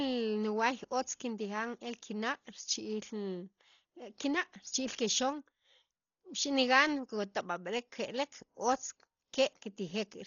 niwaay otz kintijan e kinaq' richib'i kinaq' richib'in kexon nigan kitab'ab'erek ke'elek otz ke' kitijek